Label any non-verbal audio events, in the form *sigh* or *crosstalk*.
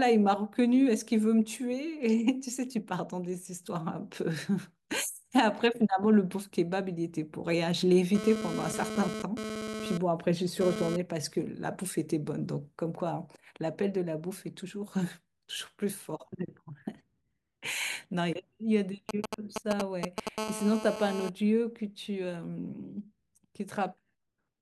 il m'a reconnu, est-ce qu'il veut me tuer? *laughs* Et tu sais, tu pars dans des histoires un peu. *laughs* Et après, finalement, le pauvre kebab, il y était pour rien. Je l'ai évité pendant un certain temps. Puis bon, après, j'y suis retournée parce que la bouffe était bonne. Donc, comme quoi, hein, l'appel de la bouffe est toujours, *laughs* toujours plus fort. Non, il y, a il y a des lieux comme ça, ouais. Et sinon, t'as pas un autre lieu que tu euh, qui te rappelle.